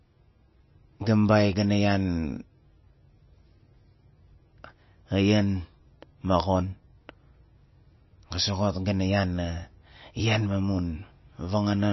gambai ga na yan a ian ma xon ga soxot gana yan a ian ma mun vanganeng